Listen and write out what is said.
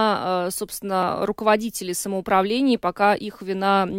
на, э, собственно, руководителей самоуправлений, пока их вина